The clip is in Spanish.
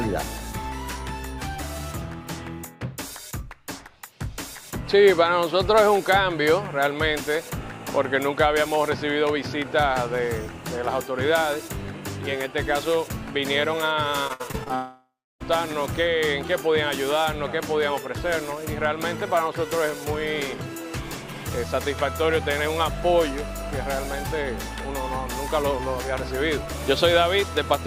calidad. Sí, para nosotros es un cambio realmente porque nunca habíamos recibido visitas de, las autoridades y en este caso vinieron a, preguntarnos en qué podían ayudarnos, qué podían ofrecernos y realmente para nosotros es muy eh, satisfactorio tener un apoyo que realmente uno nunca lo, lo había recibido. Yo soy David de